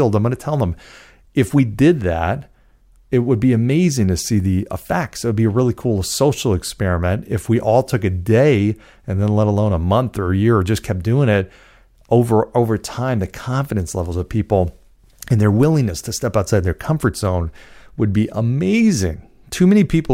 I'm going to tell them. If we did that, it would be amazing to see the effects. It would be a really cool social experiment if we all took a day and then let alone a month or a year or just kept doing it over over time the confidence levels of people and their willingness to step outside their comfort zone would be amazing. Too many people